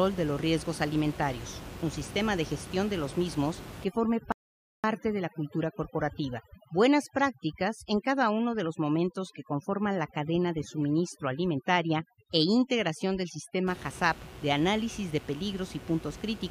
de los riesgos alimentarios, un sistema de gestión de los mismos que forme parte de la cultura corporativa, buenas prácticas en cada uno de los momentos que conforman la cadena de suministro alimentaria e integración del sistema HACCP de análisis de peligros y puntos críticos